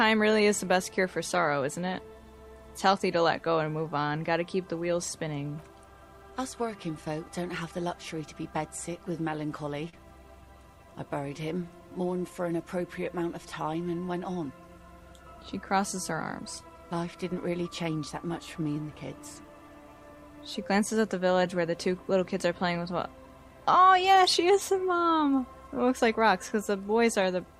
Time really is the best cure for sorrow, isn't it? It's healthy to let go and move on. Gotta keep the wheels spinning. Us working folk don't have the luxury to be bedsick with melancholy. I buried him, mourned for an appropriate amount of time, and went on. She crosses her arms. Life didn't really change that much for me and the kids. She glances at the village where the two little kids are playing with what? Oh, yeah, she is the mom! It looks like rocks because the boys are the